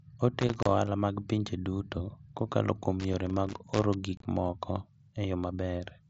Otego ohala mag pinje duto kokalo kuom yore mag oro gik moko e yo maber.